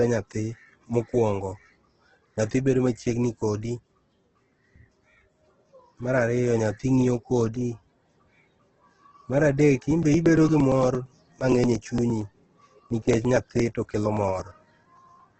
nyathi mokuongo nyathi bedo machiegni kodi, mar ariyo nyathi ngiyo kodi mar adek inbe ibedo gi mor mangeny e chunyi nikech nyathi to kelo mor